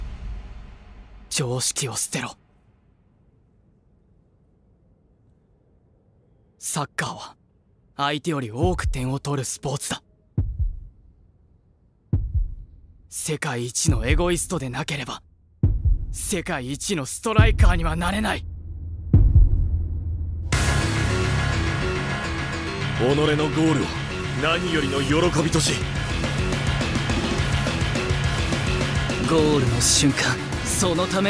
常識を捨てろサッカーは相手より多く点を取るスポーツだ世界一のエゴイストでなければ世界一のストライカーにはなれない己のゴールを何よりの喜びとしゴールの瞬間そのため